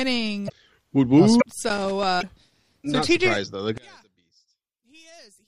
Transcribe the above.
winning. Woot woot. So uh, so Not TJ, surprised though. The guy yeah. a beast. He is.